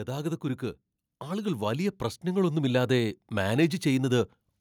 ഗതാഗതക്കുരുക്ക് ആളുകൾ വലിയ പ്രശ്നങ്ങളൊന്നുമില്ലാതെ മാനേജ് ചെയ്യുന്നത്